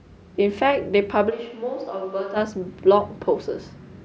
in fact they published most of Bertha's blog posts